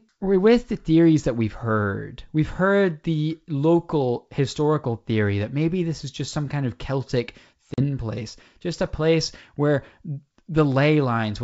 with the theories that we've heard, we've heard the local historical theory that maybe this is just some kind of Celtic thin place, just a place where the ley lines,